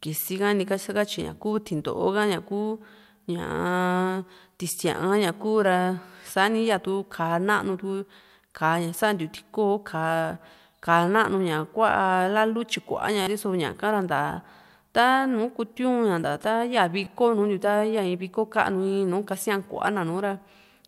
kisi ka nyisakatyi ña ku tinto´o ka ña ku ñaa tísiaa ka ña ku ra sa´ni yaa tu ka´a nanu tuku ka´a ña santiu tukoo ka´a ka´aa nanu ña kuaa lalu tyikuaa ña riso ñaka ra ntá tá´nu kutiun ña nta tá yaa viko nuntiu ta íya in viko kanu in nùù kasíaa kua´na nùù ra